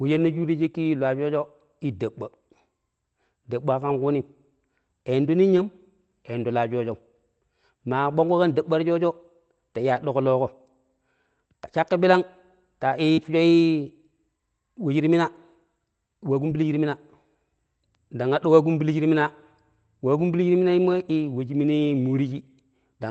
﻿We shi ne shuuriji ta shaƙƙi lo ya shoojo i, daɓɓa daɓɓa ƙan ƙuunim a inɗo ninyam a indo lo ya shoojom. Ma maa kpongƙo ƙan daɓɓa ta shoojo ta iya aɗɗuƙo looƙo caƙƙa birang ta a i ippuju we shir mina waakumbili shir mina, ndang aɗɗo waakumbili shir mina. Waakumbili shir mimamoi i we shi minu muriji ndang